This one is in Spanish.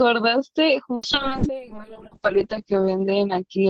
recordaste justamente igual a una paleta que venden aquí